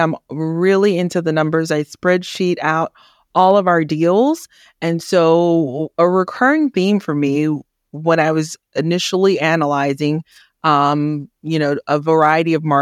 I'm really into the numbers. I spreadsheet out all of our deals. And so a recurring theme for me when I was initially analyzing, um, you know, a variety of